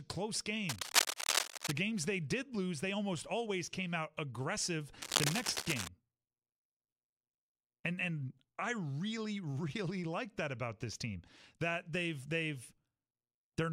of close games. The games they did lose, they almost always came out aggressive the next game. And and I really really like that about this team. That they've they've they're